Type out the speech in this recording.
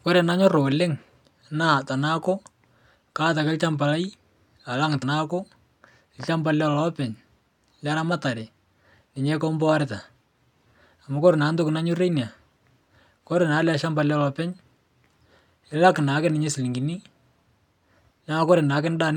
Ore enangata oleng na tanaaku kaata ake olchamba lai alang tanaaku lchambai openy leramatare ninye kimpoorita amu ore entoki nanyorie ina ore ele shamba lolopeny ilak akeenye nchilingini neakubore naake endaa